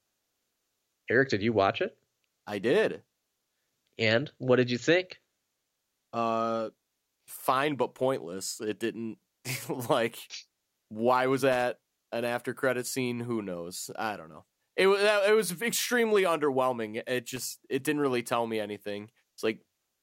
erik did you watch it i did and what did you think uh fine but pointless it didn't like why was that an after credit scene? Who knows? I don't know. It was it was extremely underwhelming. It just it didn't really tell me anything. It's like